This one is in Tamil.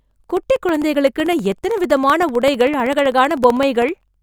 குட்டிக் குழந்தைங்களுக்குன்னு எத்தன விதமான உடைகள், அழகழகான பொம்மைகள்...